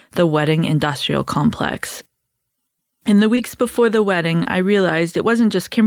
the wedding industrial complex. In the weeks before the wedding, I realized it wasn't just